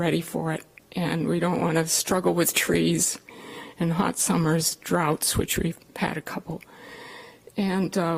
ready for it, and we don't want to struggle with trees and hot summers, droughts, which we've had a couple. And uh,